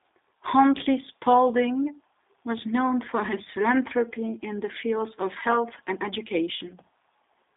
Huntley Spaulding was known for his philanthropy in the fields of health and education.